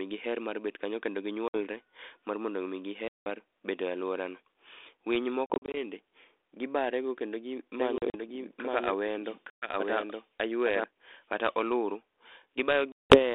giher mar bet kanyo kendo ginyuolre, mar mondo omi giher mar bet e alwora. Winy moko bende gibare go kendo gimanyo kaka awendo, kata aywer, kata oluru, gibayo feya